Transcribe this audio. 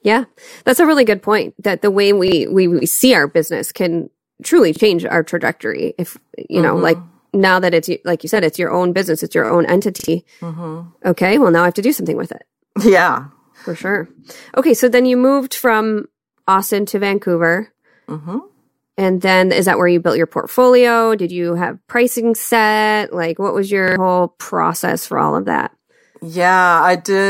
Yeah. That's a really good point that the way we, we, we see our business can truly change our trajectory if, you know, mm-hmm. like now that it's like you said, it's your own business, it's your own entity. Mm-hmm. Okay, well now I have to do something with it. Yeah, for sure. Okay, so then you moved from Austin to Vancouver, mm-hmm. and then is that where you built your portfolio? Did you have pricing set? Like, what was your whole process for all of that? Yeah, I did